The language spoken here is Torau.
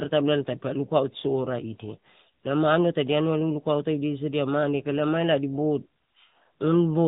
taim dipa lukauto sora dia. Ema anua tadi amela lu-lukautane sadia mane aikala uma adi bo, oun bo